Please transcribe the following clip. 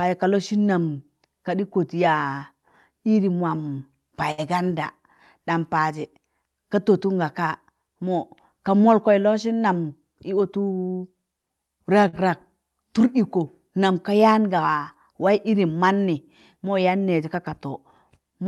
paajị kalọsịn nam kada kọt yaaj irin waam paaj ganda. Ɗam paajẹ ka tọtụn naka? mọ ka mọlgọị lọsịn nam yị atụg rag rag tụr ịkọ nam ka yaan ga wai irin manni mo yaan nẹẹj ga ka to